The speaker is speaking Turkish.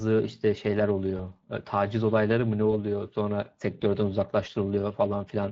işte şeyler oluyor. E, taciz olayları mı ne oluyor? Sonra sektörden uzaklaştırılıyor falan filan.